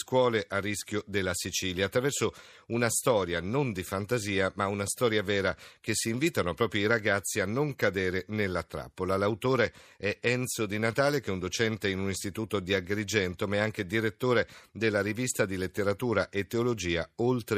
scuole a rischio della Sicilia attraverso una storia non di fantasia, ma una storia vera che si invitano proprio i ragazzi a non cadere nella trappola. L'autore è Enzo Di Natale, che è un docente in un istituto di Agrigento, ma è anche direttore della rivista di letteratura e teologia Oltre